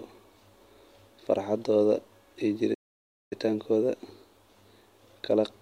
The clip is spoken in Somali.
farxadodo, iyo jiritankoda